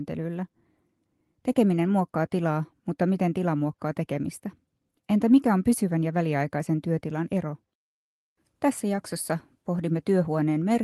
työskentelyllä? Tekeminen muokkaa tilaa, mutta miten tila muokkaa tekemistä? Entä mikä on pysyvän ja väliaikaisen työtilan ero? Tässä jaksossa pohdimme työhuoneen